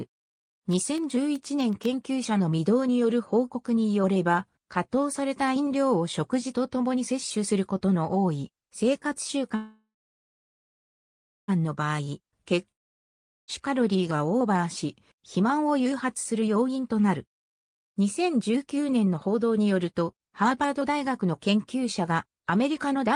2011年研究者の未動による報告によれば、加糖された飲料を食事とともに摂取することの多い生活習慣の場合、結取カロリーがオーバーし、肥満を誘発する要因となる。2019年の報道によると、ハーバード大学の研究者がアメリカの男